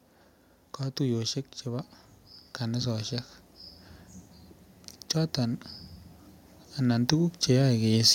katuiyosiek chepo kanisosiek choton anan tukuk cheyoe keesio